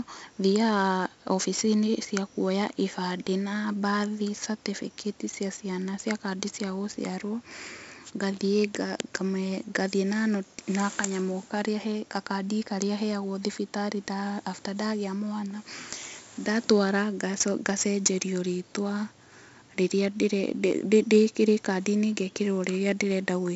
thiaga obicini cia kuoya ibandĩ na birth certificate cia ciana cia kandi cia gũciarwo. Ngathiĩ na kanyamũ karĩa, gakandi karĩa heagwo thibitari after ndagĩa mwana. Ndatwara ngacenjerio rĩtwa rĩrĩa rĩ kandi-inĩ ngekĩrĩrwi rĩrĩa ndĩrenda